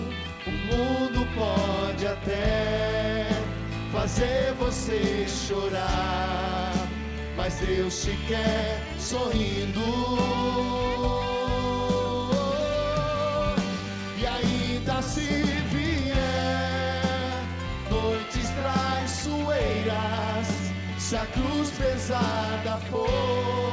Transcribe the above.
O mundo pode até fazer você chorar, mas Deus te quer sorrindo. E ainda se vier noites traiçoeiras, se a cruz pesada for,